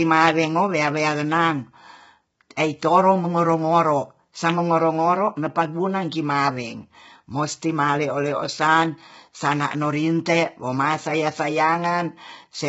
marengo rea-rea genang eyi toro mongoro-ngoro samengoro ngoro nepa guna lkimareng musti maleo-leo san sana no rinte memasaya-sayangan